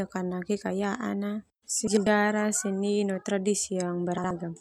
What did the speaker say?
karena kekayaan na, sejarah, seni no tradisi yang beragam.